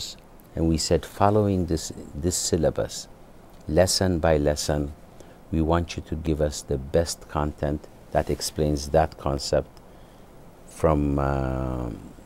and we said following this, this syllabus, lesson by lesson, we want you to give us the best content that explains that concept from, uh,